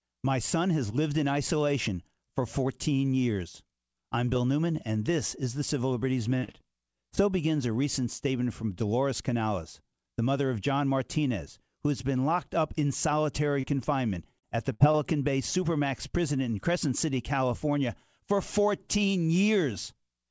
My son has lived in isolation for 14 years. I'm Bill Newman, and this is the Civil Liberties Minute. So begins a recent statement from Dolores Canales, the mother of John Martinez, who has been locked up in solitary confinement at the Pelican Bay Supermax prison in Crescent City, California, for 14 years.